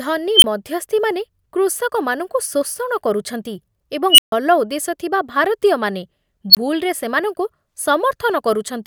ଧନୀ ମଧ୍ୟସ୍ଥିମାନେ କୃଷକମାନଙ୍କୁ ଶୋଷଣ କରୁଛନ୍ତି ଏବଂ ଭଲ ଉଦ୍ଦେଶ୍ୟ ଥିବା ଭାରତୀୟମାନେ ଭୁଲ୍‌‌ରେ ସେମାନଙ୍କୁ ସମର୍ଥନ କରୁଛନ୍ତି।